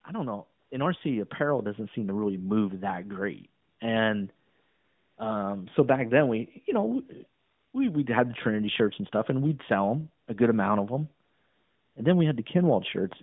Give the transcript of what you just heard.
I don't know. in RC apparel doesn't seem to really move that great, and um, so back then we, you know, we we had the Trinity shirts and stuff, and we'd sell them a good amount of them, and then we had the Kinwald shirts,